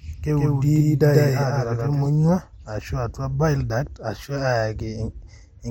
keudi dye apik atua emonyua ashu atua bile duct ashu eayai